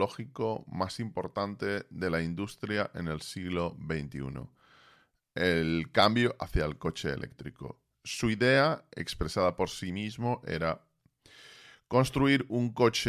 tecnológico más importante de la industria en el siglo XXI. El cambio hacia el coche eléctrico. Su idea, expresada por sí mismo, era Construir un coche